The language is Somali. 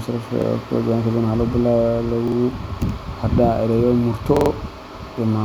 lagu xardhaa ereyo murti iyo